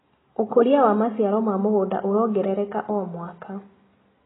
ũkũria wa maciaro ma mũgunda ũrongerereka o mwaka.